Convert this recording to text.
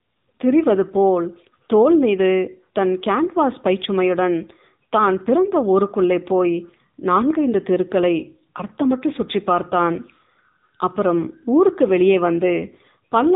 திரிவது போல் தோல் மீது தன் கேன்வாஸ் பைச்சுமையுடன் தான் பிறந்த ஊருக்குள்ளே போய் நான்கைந்து தெருக்களை அர்த்தமற்று சுற்றி பார்த்தான் அப்புறம் ஊருக்கு வெளியே வந்து பல